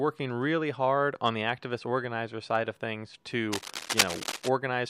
working really hard on the activist organizer side of things to, you know, organize